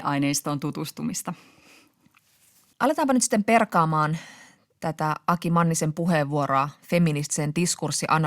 lähdeaineistoon tutustumista. Aletaanpa nyt sitten perkaamaan tätä Aki Mannisen puheenvuoroa feministisen diskurssianalyysin